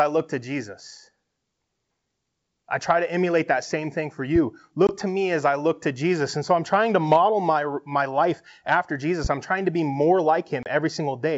I look to Jesus. I try to emulate that same thing for you. Look to me as I look to Jesus. And so I'm trying to model my, my life after Jesus. I'm trying to be more like him every single day.